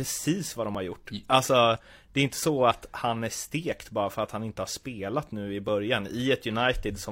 precis vad de har gjort. Alltså, det är inte så att han är stekt bara för att han inte har spelat nu i början i ett United som